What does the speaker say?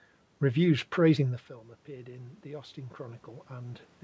Reviews praising the film appeared in "The Austin Chronicle" and "The Los